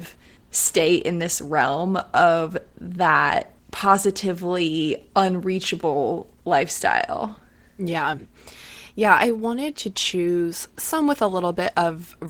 of stay in this realm of that positively unreachable lifestyle. Yeah. Yeah, I wanted to choose some with a little bit of